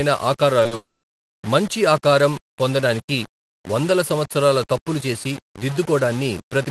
ఆకారాలు, మంచి ఆకారం పొందడానికి వందల సంవత్సరాల తప్పులు చేసి దిద్దుకోడాన్ని